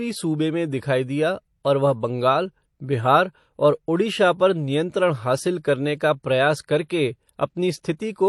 सूबा में दिखाई दिया और वह बंगाल, बिहार और ओडिशा पर नियंत्रण हासिल करने का प्रयास करके अपनी स्थिति को